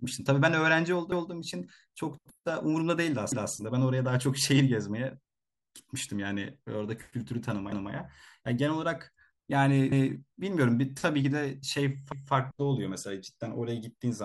gitmiştim. Tabii ben öğrenci olduğum için çok da umurumda değildi aslında. Ben oraya daha çok şehir gezmeye gitmiştim yani orada kültürü tanımaya. Yani genel olarak yani bilmiyorum bir tabii ki de şey farklı oluyor mesela cidden oraya gittiğin